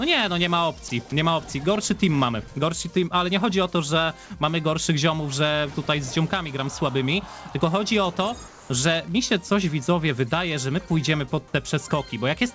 nie, no nie ma opcji. Nie ma opcji. Gorszy team mamy. Gorszy team, ale nie chodzi o to, że mamy gorszych ziomów, że tutaj z ziomkami gram słabymi, tylko chodzi o to, że mi się coś widzowie wydaje, że my pójdziemy pod te przeskoki, bo jak jest